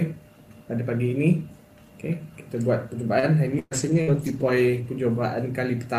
pada pagi ini. Okay, kita buat percobaan. Hari ini rasanya roti boy percobaan kali pertama.